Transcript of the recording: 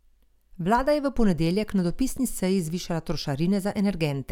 Vlada je v ponedeljek na dopisni seji zvišala trošarine za energente.